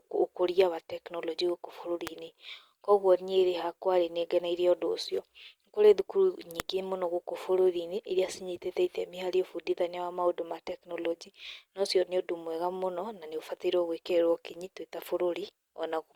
ũkũria wa tekinoronjĩ gũkũ bũrũri-inĩ, koguo niĩrĩ hakwa nĩngenereire ũndũ ũcio. Kũrĩ thukuru nyingĩ mũno gũkũ bũrũri-inĩ iria cinitĩte itemi harĩ ũbundithania wa maũndũ ma tekinoronjĩ na ũcio nĩ ũndũ mwega mũno na nĩũgũbatara gwĩkĩrĩrwo kinyi tũrĩ ta bũrũri ona